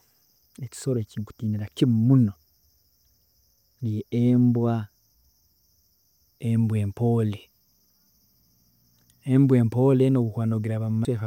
ekisolo ekinkutiinira kimu muno niyo embwa, embwa empoore, embwa empoore nobu okuba nogiraba mumaiso